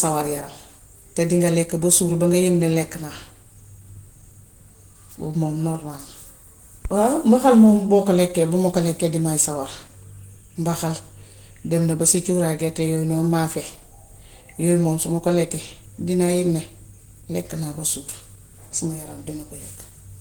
sawar yaram. Te dinga lekk ba suur ba nga yëg ne lekk naa. Boobu moom normaal na. Waaw mbaxam moom boo ko lekee, bu ma ko lekkee damay sawar. Mbaxal, dem ba si cuuraay gerte yooy noonu, maafe. Yooy moom su ma ko lekkkee dinaa yëg ne lekk naa ba suur. Suma yaram dina ko yëg.